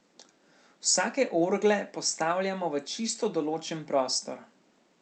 Vsake orgle postavljamo v čisto določen prostor.